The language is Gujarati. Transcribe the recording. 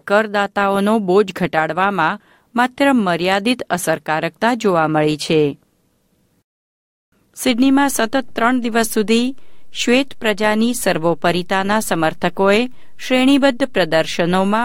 કરદાતાઓનો બોજ ઘટાડવામાં માત્ર મર્યાદિત અસરકારકતા જોવા મળી છે સિડનીમાં સતત ત્રણ દિવસ સુધી શ્વેત પ્રજાની સર્વોપરિતાના સમર્થકોએ શ્રેણીબદ્ધ પ્રદર્શનોમાં